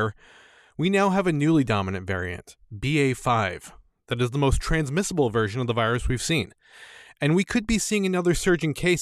we now have a newly dominant variant, BA5, that is the most transmissible version of the virus we've seen. And we could be seeing another surge in